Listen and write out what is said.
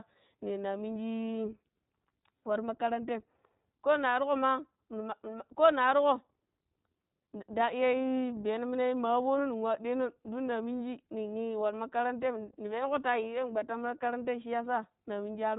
naa minyii waro̱, makarantan ƙo na warƙo ma ƙo na warƙo nda iya biyeeno̱ mina ma a̱boono nen wa ɗeeno̱n don naa minjiji nen ii waro makaranteem ne penuko tta yiiree gbattam ti makarantai shi ya sa na mingi harru